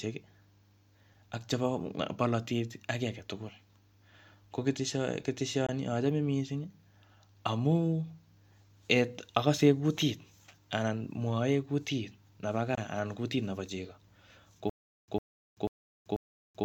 ak chebo bolotet ak kiy age tugul. Ko ketesho keteshoni, achome missing amu um akase kutit anan mwae kutit nebo gaa, anan kutit nebo chego. Ko